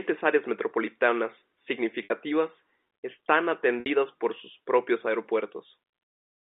siguientes áreas metropolitanas significativas, están atendidas por sus propios aeropuertos.